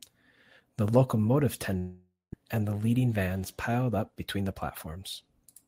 The locomotive tender and the leading vans piled up between the platforms.